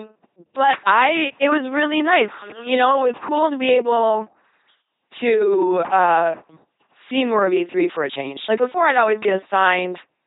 but I it was really nice. You know, it was cool to be able to uh, see more of E3 for a change. Like before, I'd always get assigned